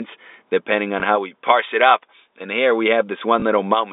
depending on how we parse it up and here we have this one little moment